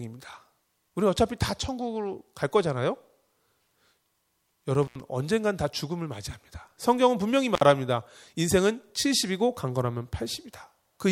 인생입니다. 우리 어차피 다 천국으로 갈 거잖아요. 여러분 언젠간 다 죽음을 맞이합니다. 성경은 분명히 말합니다. 인생은 70이고 강건하면 80이다. 그